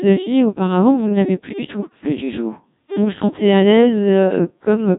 aviez auparavant, vous ne l'avez plus du tout. Plus du tout. Vous vous sentez à l'aise comme,